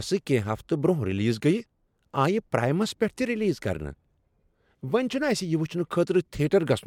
یۄسہٕ کینٛہہ ہفتہٕ برونہہ ریلیز گیہ آیہ پرائمس پیٹھ تہِ ریلیز كرنہٕ ۔ وۄنہِ چھٗنہٕ اسہِ یہ وٗچھنہٕ خٲطرٕ تھیٹر گژھنک